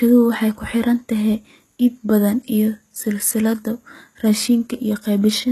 waxay ku xiran tahay iibka badan ee silsiladaha raashinka iyo qaybiyeyaasha.